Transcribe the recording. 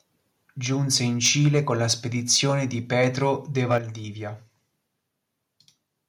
Giunse in Cile con la spedizione di Pedro de Valdivia.